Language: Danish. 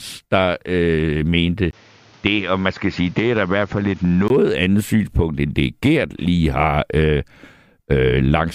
Jens, der øh, mente det, og man skal sige, det er der i hvert fald et noget andet synspunkt, end det Gert lige har øh, øh,